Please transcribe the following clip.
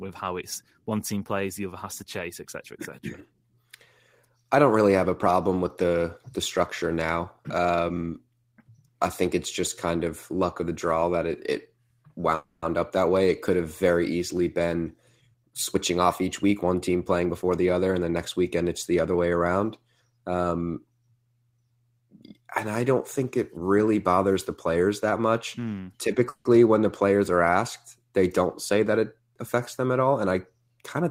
with how it's one team plays, the other has to chase, etc., etc.? I don't really have a problem with the the structure now. Um, I think it's just kind of luck of the draw that it, it wound up that way. It could have very easily been switching off each week, one team playing before the other, and the next weekend it's the other way around. Um, and I don't think it really bothers the players that much. Mm. Typically, when the players are asked, they don't say that it affects them at all, and I kind of